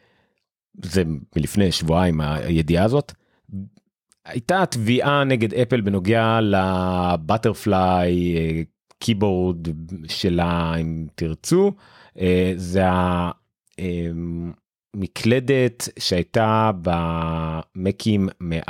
זה מלפני שבועיים הידיעה הזאת. הייתה תביעה נגד אפל בנוגע לבטרפליי קיבורד אה, שלה אם תרצו אה, זה המקלדת אה, שהייתה במקים